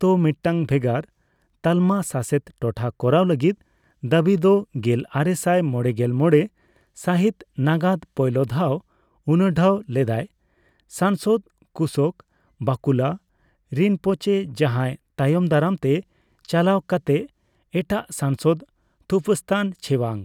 ᱫᱚ ᱢᱤᱫᱴᱟᱝ ᱵᱷᱮᱜᱟᱨ ᱛᱟᱞᱢᱟ ᱥᱟᱥᱮᱛ ᱴᱚᱴᱷᱟ ᱠᱚᱨᱟᱣ ᱞᱟᱹᱜᱤᱫ ᱫᱟᱹᱵᱤ ᱫᱚ ᱜᱮᱞ ᱟᱨᱮᱥᱟᱭ ᱢᱚᱲᱮᱜᱮᱞ ᱢᱚᱲᱮ ᱥᱟᱹᱦᱤᱛ ᱱᱟᱜᱟᱫ ᱯᱳᱭᱞᱳ ᱫᱷᱟᱣ ᱩᱱᱩᱰᱷᱟᱹᱣ ᱞᱮᱫᱟᱭ ᱥᱟᱝᱥᱩᱫ ᱠᱩᱥᱳᱠ ᱵᱟᱠᱩᱞᱟ ᱨᱤᱱᱯᱳᱪᱮ, ᱡᱟᱦᱟᱸᱭ ᱛᱟᱭᱚᱢ ᱫᱟᱨᱟᱢ ᱛᱮ ᱪᱟᱞᱟᱣ ᱠᱟᱛᱮᱜ ᱮᱴᱟᱜ ᱥᱟᱝᱥᱚᱫ ᱛᱷᱩᱯᱥᱛᱟᱱ ᱪᱷᱮᱣᱟᱝ ᱾